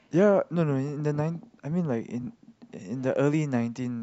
ya no no in the nine I mean like in in the early nineteen